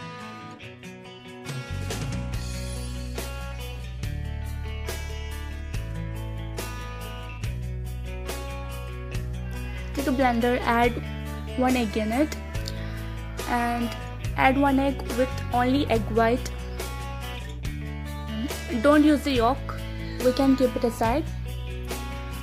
Take a blender, add one egg in it and add one egg with only egg white don't use the yolk we can keep it aside